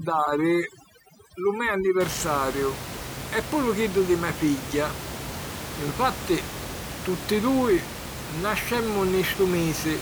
rigurdari lu me anniversariu e puru chiddu di me figghia: infatti, tutti dui nascemmu nni stu misi